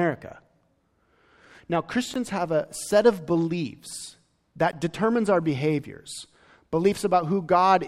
America. Now, Christians have a set of beliefs that determines our behaviors beliefs about who God